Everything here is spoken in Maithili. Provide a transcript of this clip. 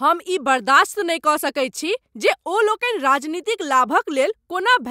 हम ई बर्दाश्त नहि कऽ सकैत छी जे ओ लोकनि राजनीतिक लाभक लेल कोना